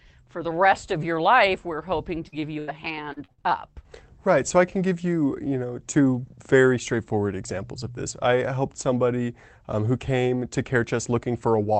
for the rest of your life, we're hoping to give you a hand up. Right. So I can give you, you know, two very straightforward examples of this. I helped somebody um, who came to CareChest looking for a